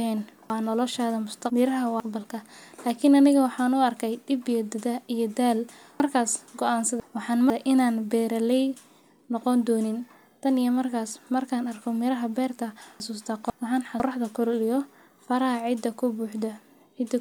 deheen miraha waa noolashaada mustaqbalka lakin ani waxaan uu arkay dib iyo daal waxaan markaas goansaday inaan beraley noqon doonin tan iyo markaas, markaan arka miraha beerta waxaan xasuustaa qoraxda kulul iyo faraha